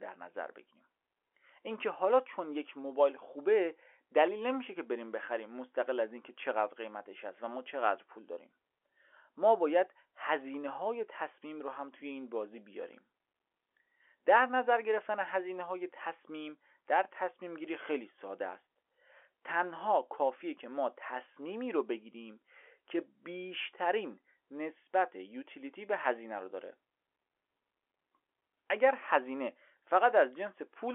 در نظر بگیریم اینکه حالا چون یک موبایل خوبه دلیل نمیشه که بریم بخریم مستقل از اینکه چقدر قیمتش هست و ما چقدر پول داریم ما باید هزینه های تصمیم رو هم توی این بازی بیاریم در نظر گرفتن هزینه های تصمیم در تصمیم گیری خیلی ساده است تنها کافیه که ما تصمیمی رو بگیریم که بیشترین نسبت یوتیلیتی به هزینه رو داره اگر هزینه فقط از جنس پول